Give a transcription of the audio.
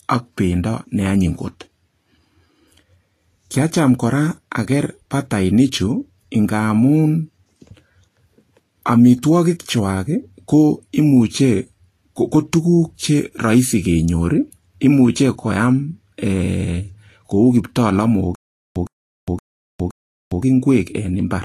ak bendo neanyiny kot kiacham kora aker batainik chu ngamun amitwokik chwak ko imuchei ko tukuk che raisi kenyor imuchei koyam kou kiptalamwok akingwek eng imbar.